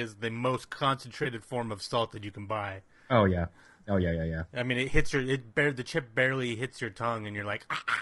is the most concentrated form of salt that you can buy. Oh yeah. Oh yeah, yeah, yeah. I mean, it hits your it bare the chip barely hits your tongue, and you're like, ah,